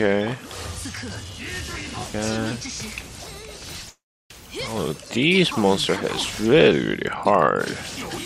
Okay. Yeah. Oh, these monster heads really, really hard.